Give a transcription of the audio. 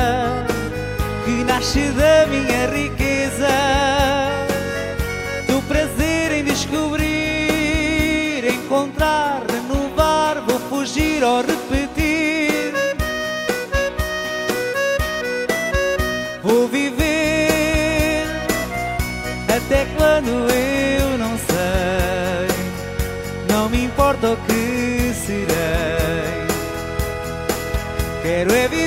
que nasce da minha riqueza, do prazer em descobrir, encontrar, renovar. Vou fugir ou repetir. até quando eu não sei. Não me importa o que serei. Quero é